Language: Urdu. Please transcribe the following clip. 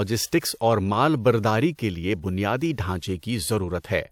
لاجسٹکس اور مال برداری کے لیے بنیادی ڈھانچے کی ضرورت ہے۔